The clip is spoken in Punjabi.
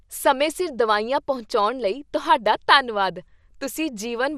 ਸਮੇਂ ਸਿਰ ਦਵਾਈਆਂ ਪਹੁੰਚਾਉਣ ਲਈ ਤੁਹਾਡਾ ਧੰਨਵਾਦ। ਤੁਸੀਂ ਜੀਵਨ